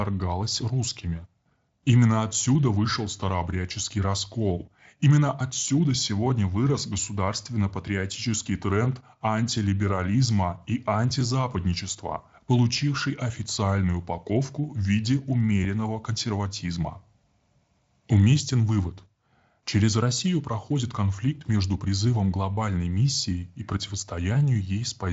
отторгалась русскими. Именно отсюда вышел старообрядческий раскол. Именно отсюда сегодня вырос государственно-патриотический тренд антилиберализма и антизападничества, получивший официальную упаковку в виде умеренного консерватизма. Уместен вывод. Через Россию проходит конфликт между призывом глобальной миссии и противостоянию ей с